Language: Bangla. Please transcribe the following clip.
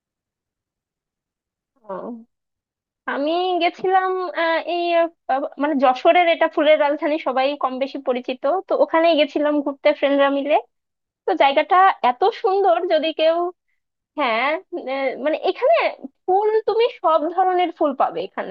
ও, আমি গেছিলাম আহ, এই আহ, মানে যশোরের এটা ফুলের রাজধানী সবাই কম বেশি পরিচিত তো ওখানেই গেছিলাম ঘুরতে ফ্রেন্ডরা মিলে তো জায়গাটা এত সুন্দর যদি কেউ হ্যাঁ আহ, মানে এখানে ফুল তুমি সব ধরনের ফুল পাবে এখানে